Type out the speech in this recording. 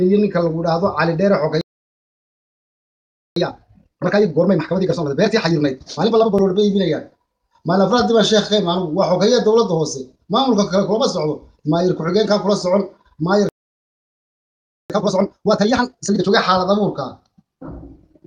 iyo ninka lagu dhaahdo cali dheere xogeyaa markaa iyagu goormay maxkamadii garsoornada beertii xayirnayd maalinba laba bolood bay iibinayaan maalin afraadii baa sheekh ka imaanugu waa xogeeya dowladda hoose maamulka kale kulama socdo maayir ku-xigeenkaa kula socon maayirkaan kula socon waa taliyahan saldhigga jooga xaalad abuurka